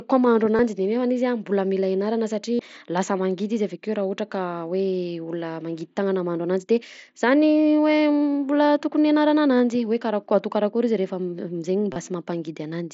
aiko ko mahandro ananjy nefany izy mbola mila enarana satria lasa mangidy izy avy akeo raha ohatra ka hoe olona mangidy tagnana mahandro ananjy de zany hoe mbola tokony ianarana ananjy hoe karaha ako- atao karakory am'zay iny mba sy mampagidy ananjy.